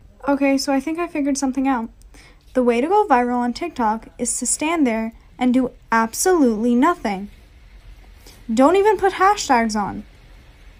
Okay, so I think I figured something out. The way to go viral on TikTok is to stand there and do absolutely nothing. Don't even put hashtags on.